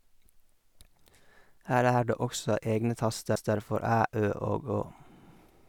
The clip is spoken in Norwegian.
Her er det også egne taster for æ, ø og å.